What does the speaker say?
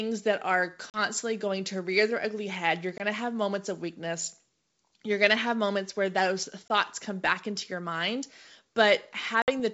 that are constantly going to rear their ugly head. You're going to have moments of weakness. You're going to have moments where those thoughts come back into your mind. But having the